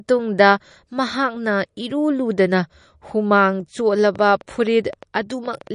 ꯃꯇꯨꯡꯗ ꯃꯍꯥꯛꯅ ꯏꯔꯨ ꯂꯨꯗꯅ ꯍꯨꯃꯥꯡ ꯆꯣꯠꯂꯕ ꯐꯨꯔꯤꯠ ꯑꯗꯨꯃꯛ